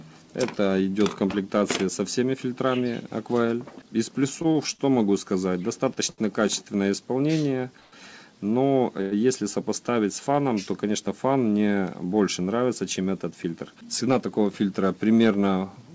Это идет в комплектации со всеми фильтрами Акваэль. Из плюсов, что могу сказать? Достаточно качественное исполнение. Но если сопоставить с фаном, то, конечно, фан мне больше нравится, чем этот фильтр. Цена такого фильтра примерно